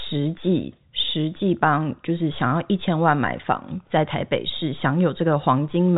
实际实际帮，就是想要一千万买房在台北市，享有这个黄金